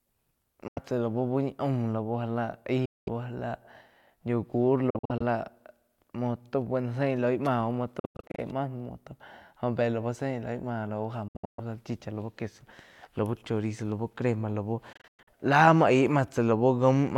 tsá lau úh ñi aum lau já lá aí, já la yogur laú já láh muo tau bueno zeín íh loi máh oh muo tau por que éh máh náh jó pe zein hi loi máh lau salchicha lau queso chorizó crema la bú la muo aih máh tsá lau jaum